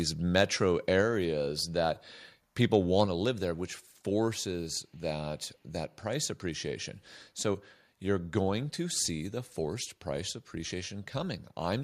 these metro areas that people want to live there, which forces that that price appreciation. So you're going to see the forced price appreciation coming. I'm